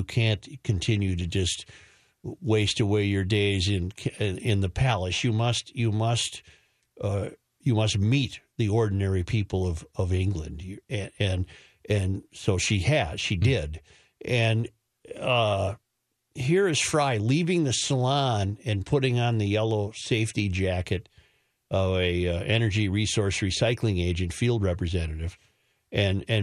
can't continue to just waste away your days in in the palace. You must you must uh, you must meet the ordinary people of of England. And and, and so she has. She hmm. did, and. Uh, here is Fry leaving the salon and putting on the yellow safety jacket of a uh, energy resource recycling agent field representative, and and